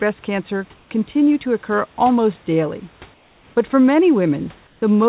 breast cancer continue to occur almost daily. But for many women, the most